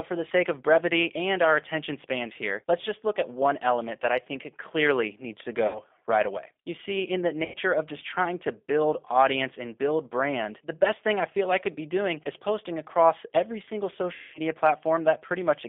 for the sake of brevity and our attention spans here, let's just look at one element that I think clearly needs to go right away. You see, in the nature of just trying to build audience and build brand, the best thing I feel I could be doing is posting across every single social media platform that pretty much